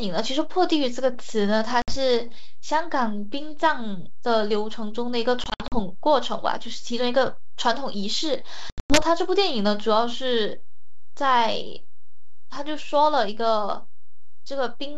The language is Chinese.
影呢，其实“破地狱”这个词呢，它是香港殡葬的流程中的一个传统过程吧，就是其中一个传统仪式。然后它这部电影呢，主要是在，他就说了一个这个殡